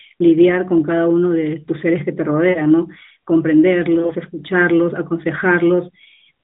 lidiar con cada uno de tus seres que te rodean, ¿no? Comprenderlos, escucharlos, aconsejarlos